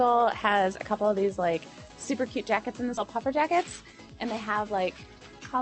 People has a couple of these like super cute jackets in the puffer jackets and they have like collar